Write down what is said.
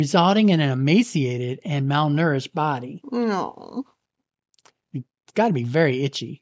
resulting in an emaciated and malnourished body. No. It's got to be very itchy.